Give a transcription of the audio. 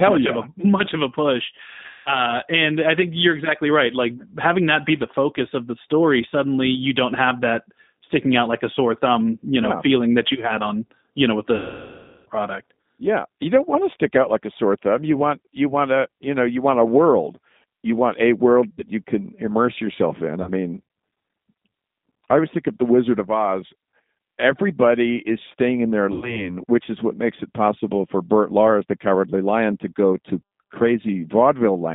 much yeah. of a much of a push and i think you're exactly right like having that be the focus of the story suddenly you don't have that sticking out like a sore thumb you know yeah. feeling that you had on you know with the product yeah you don't want to stick out like a sore thumb you want you want a you know you want a world you want a world that you can immerse yourself in mean i always think of the wizard of oz everybody is staying in their which is what makes it possible for Bert Lahr, the cowardly lion, to go to crazy vaudeville